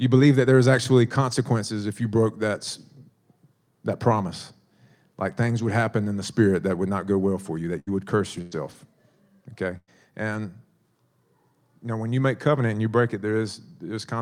you believed that there was actually consequences if you broke that, that promise. Like things would happen in the spirit that would not go well for you, that you would curse yourself. Okay? And you when you make covenant and you break it, there is there's